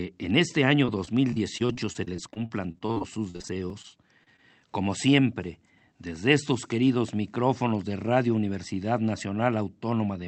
en este año 2018 se les cumplan todos sus deseos, como siempre, desde estos queridos micrófonos de Radio Universidad Nacional Autónoma de